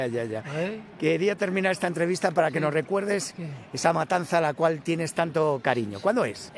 ya, ya. Quería terminar esta entrevista para que nos recuerdes esa matanza a la cual tienes tanto cariño. ¿Cuándo es?